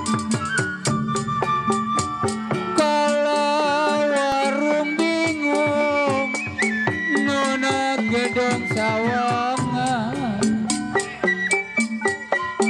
dong sawang